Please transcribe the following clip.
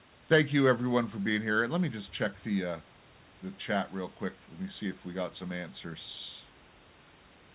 thank you everyone for being here. And let me just check the uh, the chat real quick. Let me see if we got some answers.